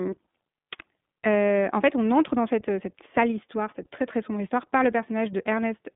Euh, en fait, on entre dans cette, euh, cette, sale histoire, cette très très sombre histoire, par le personnage de Ernest